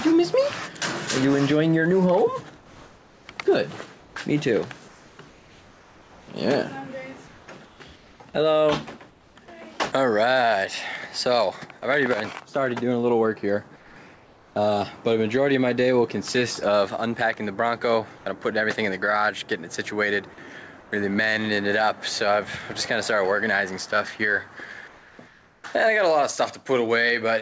you miss me? Are you enjoying your new home? Good. Me too. Yeah. Hello. All right. So I've already been started doing a little work here. Uh, but a majority of my day will consist of unpacking the Bronco, kind of putting everything in the garage, getting it situated, really manning it up. So I've, just kind of started organizing stuff here. And I got a lot of stuff to put away, but